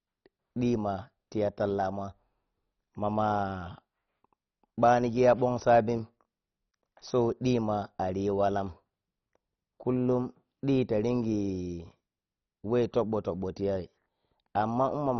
ɗhima tiua talllama ma mah banigi ya bong sabin so ɗhima ariyi walan kullum ɗhi ta ringi whe toɓɓo-toɓɓo- ti yay amma umma